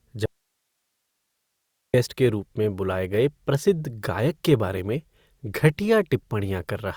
guest के रूप में बुलाये गए प्रसिद्ध गायक के बारे में घटिया टिप्पणियां कर रहा